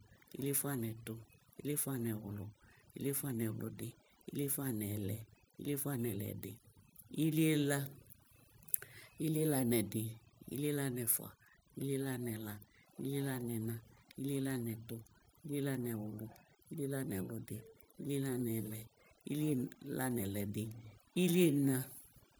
iliefʋa nɛtʋ iliefʋa nɛwlʋ iliefʋa nɛwlodi iliefʋa nɛlɛ iliefʋa nɛlɛdi iliefʋa iliefʋa nɛdi iliela nɛfʋa iliela nɛla iliela nɛna iliela nɛtʋ iliela nɛwlʋ iliela nɛwlʋdi iliela nɛlɛ iliela nɛlɛdi iliena